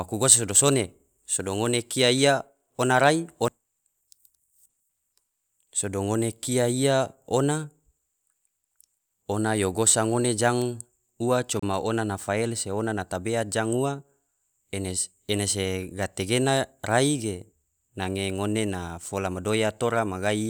maku gosa sado sone sado ngone kia iya ona ona yo gosa ngone jang ua coma ona na fael se ona na tabeat jang ua ene se gategena rai ge nage ngone na fola madoya magai